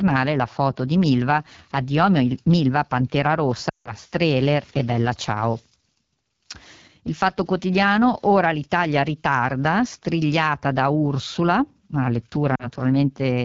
giornale la foto di Milva, addio Milva, Pantera Rossa Streler e Bella Ciao. Il Fatto Quotidiano, ora l'Italia ritarda, strigliata da Ursula, una lettura naturalmente